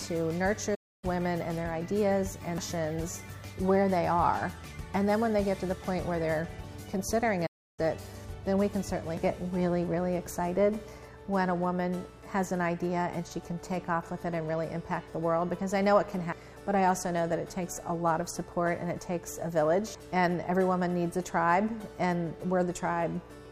to nurture women and their ideas and passions where they are. And then when they get to the point where they're considering an exit, then we can certainly get really, really excited when a woman has an idea and she can take off with it and really impact the world because I know it can but I also know that it takes a lot of support and it takes a village and every woman needs a tribe and we're the tribe